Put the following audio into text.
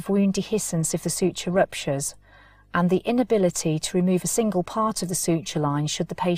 wound dehiscence if the suture ruptures and the inability to remove a single part of the suture line should the